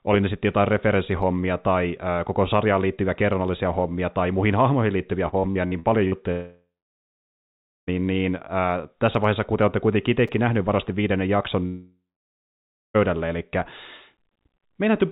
oli ne sitten jotain referenssihommia tai ö, koko sarjaan liittyviä kerronnallisia hommia tai muihin hahmoihin liittyviä hommia, niin paljon juttuja, niin, niin, ö, tässä vaiheessa, kun te olette kuitenkin itsekin nähnyt varasti viidennen jakson, pöydälle, eli me ei nähty